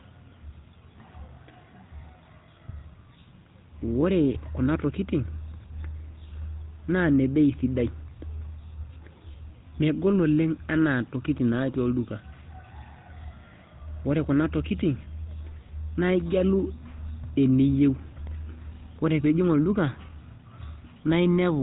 ore kunatokitin na nebei sidia megol Oleng ana ntokitin natii olduka ore kuna tokitin na igelu eniyieu ore pijing olduka na inepu